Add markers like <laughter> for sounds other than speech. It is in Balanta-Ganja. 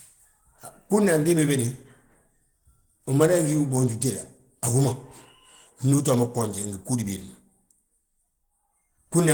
<noise> bgúudna antimbi be de, umada gi uboonji utída a hú ma, <noise> ndu uu tto mo gboonje, ngi bgúudi biindi ma. Bgúudna